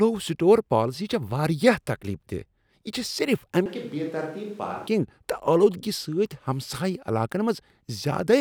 نوٚو store policy چھےٚ واریاہ تکلیف دہ۔ یہ چھ صرف امکہ بے ترتیب پارکنگ تہٕ آلودگی سۭتۍ ہمسایہ علاقن منٛز زیادٕ